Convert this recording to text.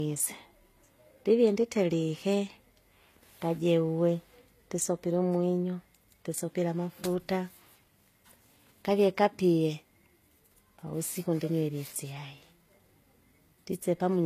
ndivie nditerike. kajeuwe, ndisopile umwinyo, ndisopile amafuta, kavie kapie pawusiko ndinywera itschai, ndisie pamunyi